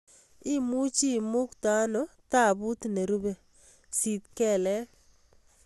Imuchi imuktano tabut nerube sit kelek